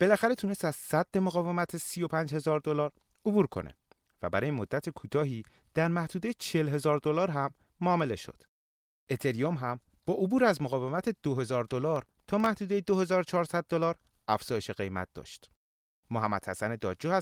بالاخره تونست از صد مقاومت 35 هزار دلار عبور کنه و برای مدت کوتاهی در محدوده 40 هزار دلار هم معامله شد اتریوم هم با عبور از مقاومت 2000 دلار تا محدوده 2400 دلار افزایش قیمت داشت محمد حسن دادجو